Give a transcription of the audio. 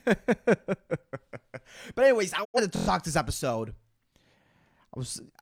but anyways, I wanted to talk this episode. I was